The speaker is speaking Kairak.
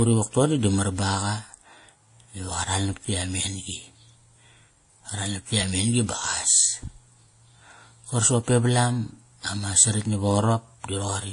uri wok toqori di mar baqaqa. Iva qa ral nap yey amen-gi. Qa ral nap yey amen-gi ba qas. Koir soqop e valam. Ama saritk nava qarop di roqori.